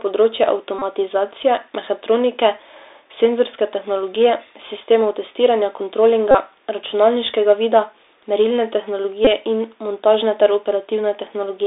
področja avtomatizacije, mehatronike, senzorske tehnologije, sistemov testiranja, kontrolinga, računalniškega vida, merilne tehnologije in montažne ter operativne tehnologije.